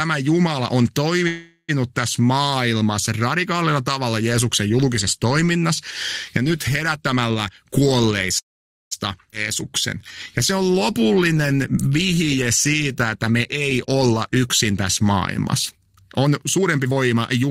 tämä Jumala on toiminut tässä maailmassa radikaalilla tavalla Jeesuksen julkisessa toiminnassa ja nyt herättämällä kuolleista Jeesuksen. Ja se on lopullinen vihje siitä, että me ei olla yksin tässä maailmassa on suurempi voima